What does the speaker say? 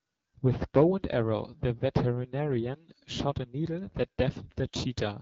With bow and arrow the veterinarian shot a needle that deafened the cheetah.